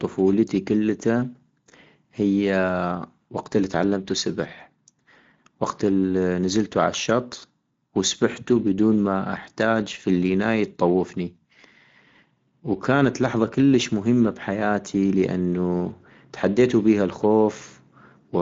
بطفولتي كلتا هي وقت الي تعلمتو سبح، وقت الي نزلتو عالشط وسبحتو بدون ما احتاج فليناي اطوفني - وكانت لحظة كلش مهمة بحياتي لانو تحديتو بيها الخوف